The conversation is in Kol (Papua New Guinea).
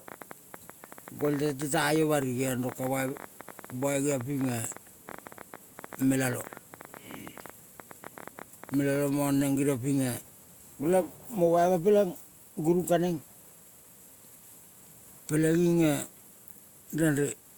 goltente kaio bari geong rong bai, bai geong pinge melalo. Melalo mong neng geniong pinge, peleng mo baima peleng gurung kaneng peleng inge renro